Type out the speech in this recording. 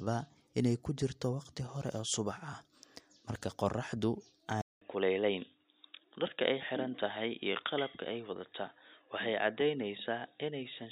yaabaa inay ku jirto waqti hore oo subax ah, marka qorraxdu aanay kululayn. Dharka ay xiran tahay iyo qalabka ay wadataa waxay caddeynayaan inaysan